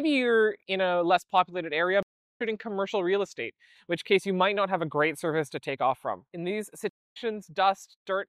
you're in a less populated area, shooting commercial real estate, which case you might not have a great surface to take off from. In these situations, dust, dirt,